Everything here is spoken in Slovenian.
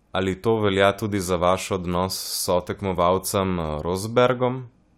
Ali to velja tudi za vaš odnos s sotekmovalcem Rosbergom?